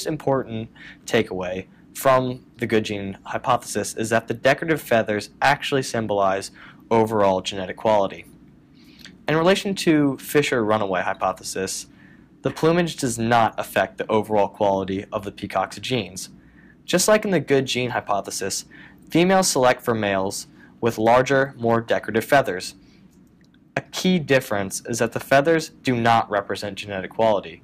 important takeaway from the good gene hypothesis is that the decorative feathers actually symbolize overall genetic quality. In relation to Fisher runaway hypothesis, the plumage does not affect the overall quality of the peacock's genes. Just like in the good gene hypothesis, females select for males with larger, more decorative feathers. A key difference is that the feathers do not represent genetic quality.